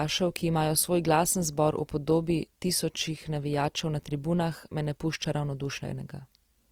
ki imajo svoj glasen zbor v podobi tisočih navijačev na tribunah, me ne pušča ravnodušnega.